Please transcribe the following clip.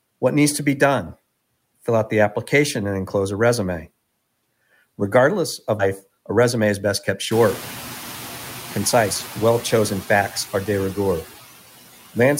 What needs to be done? Fill out the application and enclose a resume. Regardless of life, a resume is best kept short. Concise, well chosen facts are de rigueur.